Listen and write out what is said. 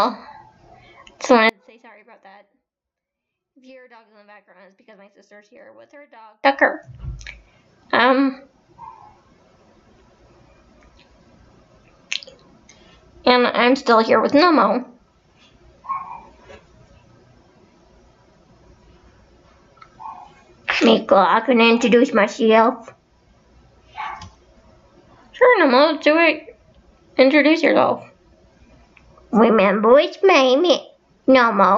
well, just wanted to say sorry about that. If you hear a dog in the background, it's because my sister's here with her dog, Tucker. Um, and I'm still here with Nemo. Miko, I can introduce myself. Sure, Nemo, do it. Introduce yourself. Remember, it's me, Nemo,